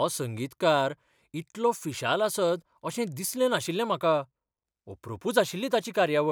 संगीतकार इतलो फिशाल आसत अशें दिसलें नाशिल्लें म्हाका.अपरूपच आशिल्ली ताची कार्यावळ.